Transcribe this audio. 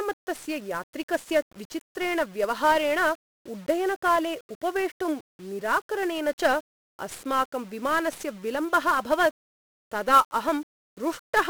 पानमत्तस्य यात्रिकस्य विचित्रेण व्यवहारेण, उड्डयनकाले उपवेष्टुं निराकरणेन च अस्माकं विमानस्य विलम्बः अभवत् तदा अहं रुष्टः